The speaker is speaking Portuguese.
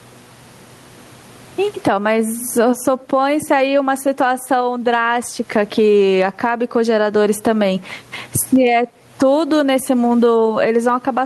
Então, mas supõe-se aí uma situação drástica que acabe com os geradores também. Se é tudo nesse mundo, eles vão acabar